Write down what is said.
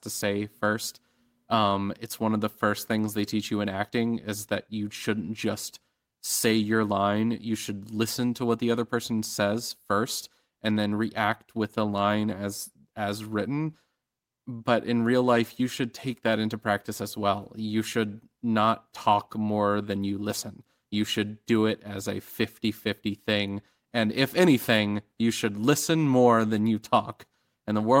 to say first um, it's one of the first things they teach you in acting is that you shouldn't just say your line. You should listen to what the other person says first, and then react with the line as as written. But in real life, you should take that into practice as well. You should not talk more than you listen. You should do it as a 50 50 thing. And if anything, you should listen more than you talk. And the world